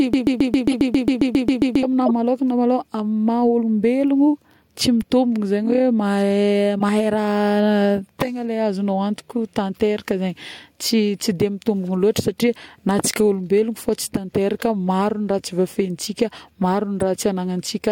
possible amina magnokagna malôha, amin'ny maha olombelogno tsy mitombogno zegny hoe mahay raha tegna le azognao antoko tanteraka zegny tsy, tsy de mitombogno lôtra satria, na tsika olombelogno fô tsy tanteraka, maro ny raha tsy voafehintsika, maro ny raha tsy hagnanantsika